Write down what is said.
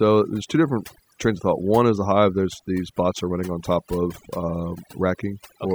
so there's two different trains of thought. One is a hive. There's these bots are running on top of um, racking or